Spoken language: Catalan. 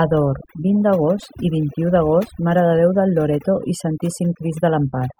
Ador: vint d'agost i vint-i-u d'agost, Mare de Déu del Loreto i Santíssim Crist de l'Empar.